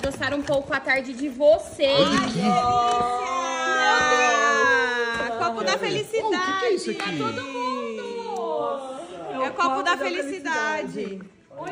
adoçar um pouco a tarde de vocês. Ai, que delícia! Copo da felicidade. Oh, que que é isso aqui? todo mundo copo, copo da, da, felicidade. felicidade. Olha